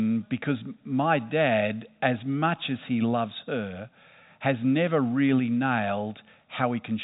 because my dad, as much as he loves her, has never really nailed how he can